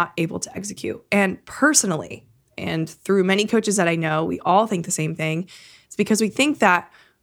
able to execute. And personally, and through many coaches that I know, we all think the same thing. It's because we think that